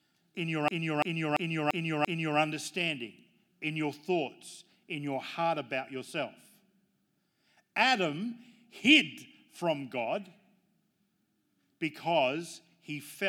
in your understanding, in your thoughts, in your heart about yourself. Adam hid from God because he